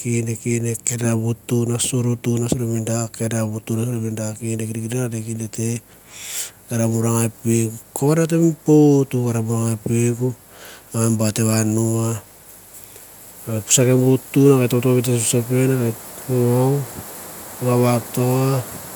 kinda kenda bu tur a kenda sa tur angi kende nge ra nmorang ai kindi bait e vanu